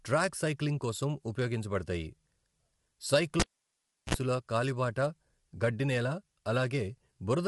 track cycling కోసం ఉపయోగించబడతాయి, సైక్లో రేసులు కాలిబాట, గడ్డినేల, అలాగే